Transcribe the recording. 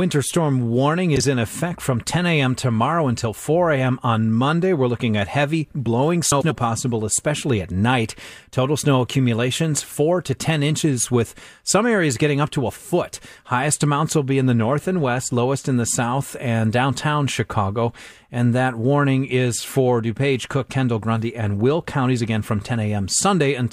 winter storm warning is in effect from 10 a.m. tomorrow until 4 a.m. on Monday. We're looking at heavy, blowing snow possible, especially at night. Total snow accumulations 4 to 10 inches, with some areas getting up to a foot. Highest amounts will be in the north and west, lowest in the south and downtown Chicago. And that warning is for DuPage, Cook, Kendall, Grundy, and Will counties again from 10 a.m. Sunday